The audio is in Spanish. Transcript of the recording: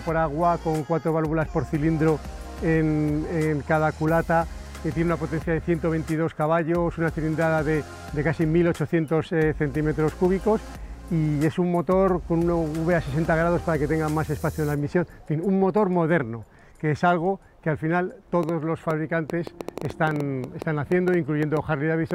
por agua con cuatro válvulas por cilindro en, cada culata, tiene una potencia de 122 caballos, una cilindrada de, casi 1.800 eh, centímetros cúbicos y es un motor con un V a 60 grados para que tengan más espacio en la admisión. En fin, un motor moderno, que es algo que al final todos los fabricantes están, están haciendo, incluyendo Harley Davidson,